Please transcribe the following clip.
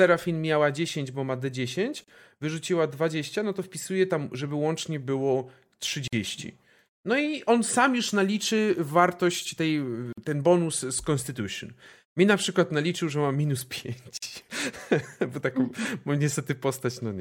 Serafin miała 10, bo ma D10, wyrzuciła 20, no to wpisuje tam, żeby łącznie było 30. No i on sam już naliczy wartość tej, ten bonus z Constitution. Mi na przykład naliczył, że mam minus 5, bo taką, bo niestety postać no nie